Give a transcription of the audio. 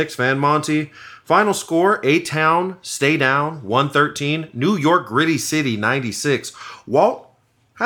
Knicks fan, Monty. Final score, A Town, Stay Down, 113. New York Gritty City, 96. Walt